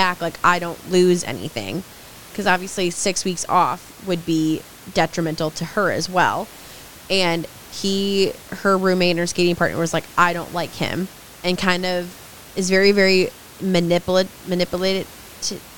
back, like I don't lose anything because obviously six weeks off would be detrimental to her as well. And he, her roommate and skating partner was like, I don't like him, and kind of is very, very manipulate, manipulated.